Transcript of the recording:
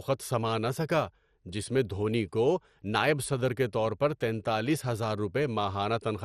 خط سما نہ سکا جس میں دھونی کو نائب صدر کے طور پر تینتالیس ہزار روپے ماہانہ تنخواہ